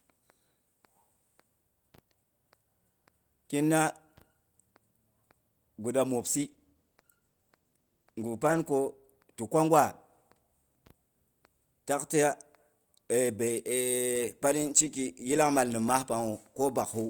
kina guda mwopsi ngwu pan ko ti kwa ngwa tak ta e- be- e parin ciki yilangmal nim maa panghawu ko bak hawu.